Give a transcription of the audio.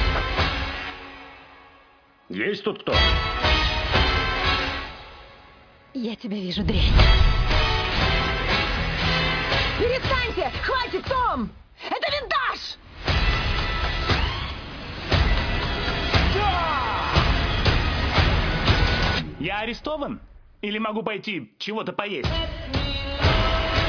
Есть тут кто? Я тебя вижу, дрянь. Я арестован? Или могу пойти чего-то поесть?